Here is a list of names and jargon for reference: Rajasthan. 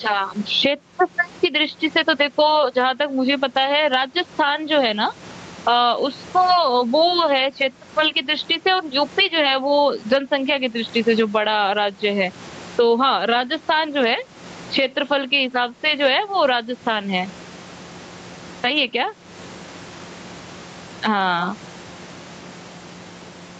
अच्छा क्षेत्रफल की दृष्टि से तो देखो जहां तक मुझे पता है राजस्थान जो है ना अ, उसको वो है क्षेत्रफल की दृष्टि से और यूपी जो है वो जनसंख्या की दृष्टि से जो बड़ा राज्य है तो हाँ राजस्थान जो है क्षेत्रफल के हिसाब से जो है वो राजस्थान है सही है क्या हाँ